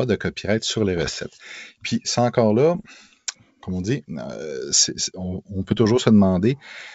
de copyright sur les recettes. Puis c'est encore là, comme on dit, euh, on, peut toujours se demander